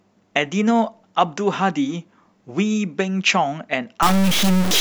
Eddino Abdul Hadi Wee Beng Chong and Ang Hin